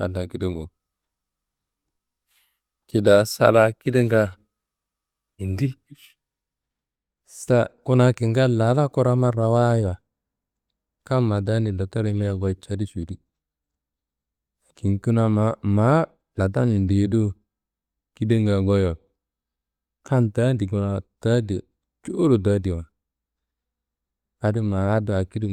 adi da kidangu. Ti da sala kidanga yindi. Sa kuna kingal lala kura marrawayiwa kam dandi doktoraro yimia goyi cadu cudi lakin kuna ma ma lantanin diye do kidanga goyo kam dandi kuna tadi jowuro dandiwa adi ma addo kirin